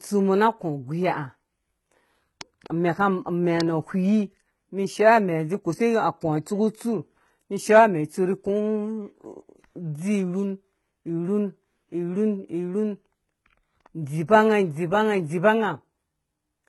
tsu mɔ na kɔ guyaha amɛka amɛnɔ whii mɛn shei amɛ zi koshu akũ tsuku tsur ni shai amɛ ni ku udzi rhun rhun irhun rhundzipa nga dzipa nga dzipa